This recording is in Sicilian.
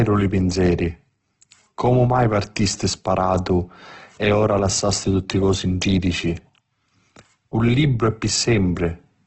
li pinseri. Comu mai partisti sparatu e ora lassasti tutti cosi 'n tridici. Un libru è pi sempri